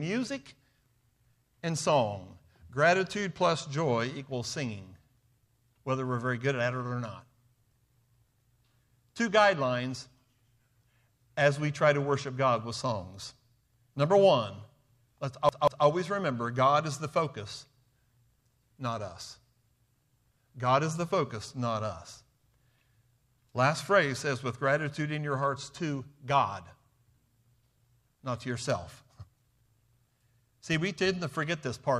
music and song. Gratitude plus joy equals singing, whether we're very good at it or not. Two guidelines as we try to worship God with songs. Number one, let's always remember God is the focus, not us. God is the focus, not us. Last phrase says, with gratitude in your hearts to God, not to yourself. See, we tend to forget this part